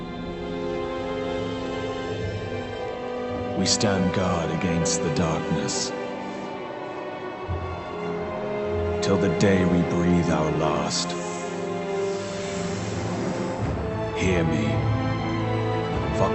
We stand guard against the darkness. Till the day we breathe our last. Hear me, for